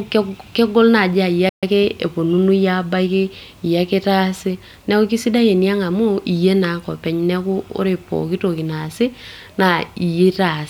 kegol tanaa iyie ake eponunui abaki ,iyake itaasi, niaku kesidai enaang amu iyie naake openy neaku ore pooki toki naasi naa iyie itaasi